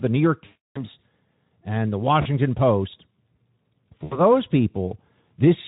the New York Times and the Washington Post, for those people, this